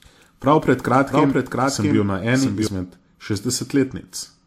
Prav pred kratkim sem bil na eni izmed šestdesetletnic.